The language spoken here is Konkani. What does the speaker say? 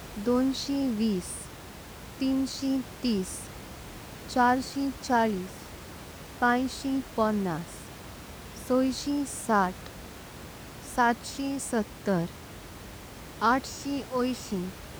दोनशें विस, तीनशें तिस। चारशें चाळीस, पांचे पन्नास, सवें साठ, सत्तरें सत्तर। आठशें आँठव,